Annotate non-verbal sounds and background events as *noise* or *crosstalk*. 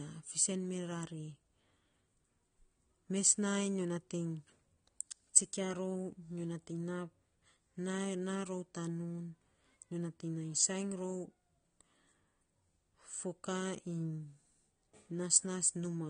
fiisen mee rari. Mes nainy nyo nating tsikia rou. na *hesitation* naa rou tanun nyo nating nai sai rou foka iny nasnas numaa